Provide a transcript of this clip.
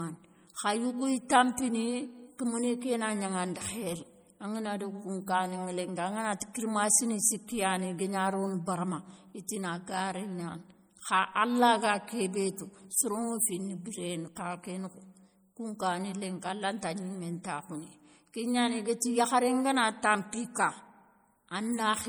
kha yogoy tampini kéméné kéna gnanŋanda khéri, angana dagakoun nkaniŋe linki anganati, kirmassin siki yani igagna rono barma itina garé gnani. kha allah ga kébé tou, soro nŋa fina biréné, ka ké nokho, koun kani linki alanta gnimé takhouniya, kégna ni igati yakharé ngana tampi ka ana